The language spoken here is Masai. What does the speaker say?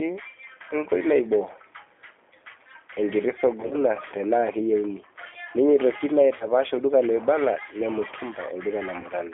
inkonai boo, enkiti songouna tenaa kiyeuni; ninye entoki naitapaash olduka loibala (le Mutumba) olduka le mutandao.